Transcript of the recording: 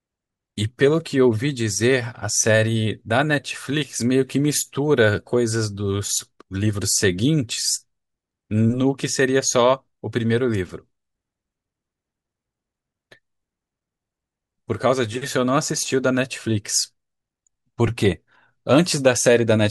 E pelo que eu ouvi dizer, a série da Netflix meio que mistura coisas dos livros seguintes no que seria só o primeiro livro. Por causa disso, eu não assisti o da Netflix. Por quê? Antes da série da